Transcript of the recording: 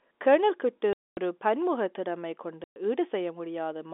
colonel கிட்டு ஒரு பன்முக திறமை கொண்டு ஈடு செய்ய முடியாத